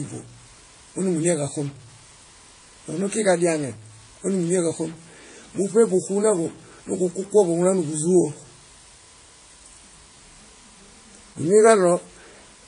nónumuɭieġaxon, oɭũkiġadiaŋe nónumuɭieġaxon. Muṗe kúxunaġo nuġukukuoḃo kúnanuġuzuo. Numuiġaɭo